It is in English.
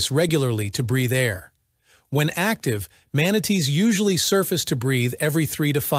regularly to breathe air. When active, manatees usually surface to breathe every 3 to 5